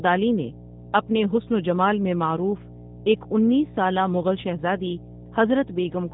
ابدالی نے اپنے حسن و جمال میں معروف ایک انیس سالہ مغل شہزادی حضرت بیگم